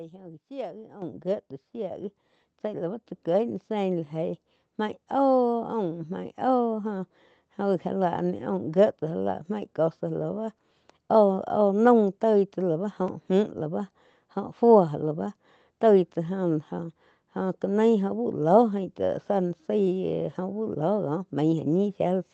eig shía gi aum gíe tsá shia gi lau chá kiég sein la jeíh main óho aum, main óho góh gi já lá áh ni aum gié tsá main cosa lá báh óh-óh naum toi tsáh lau óh mü lau óh fuo lá bá toih tsá jo na oh joh ká nai óh bu loh ain zía la sái kíe óh uh lóh ko main óh ñi shía lá